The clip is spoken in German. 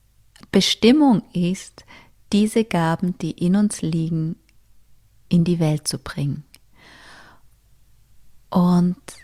Bestimmung ist, diese Gaben, die in uns liegen, in die Welt zu bringen. Und